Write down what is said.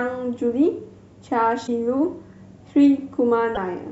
Hiang Julie Chia Shi Lu Hri Kumar Nair